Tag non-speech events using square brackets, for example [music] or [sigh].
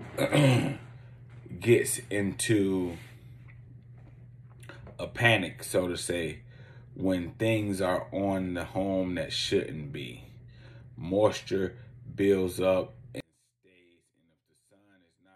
[clears throat] gets into a panic, so to say, when things are on the home that shouldn't be. Moisture builds up and not